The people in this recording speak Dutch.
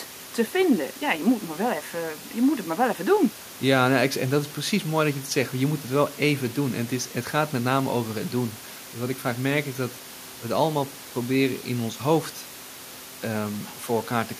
te vinden. Ja, je moet, maar wel even, je moet het maar wel even doen. Ja, nou, en dat is precies mooi dat je het zegt. Je moet het wel even doen. En het, is, het gaat met name over het doen. Dus wat ik vaak merk is dat we het allemaal proberen in ons hoofd ehm, voor elkaar te